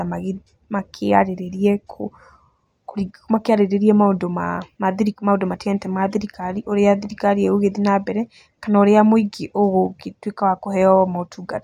makĩarĩrĩrie maũndũ matiganĩte ma thirikari, ũrĩa thirikari ĩgũgĩthiĩ na mbere, kana ũrĩa mũingĩ ũgũtuĩka wa kũheo motungata.